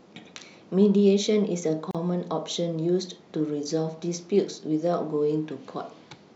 mediation is a common option used to resolve disputes without going to court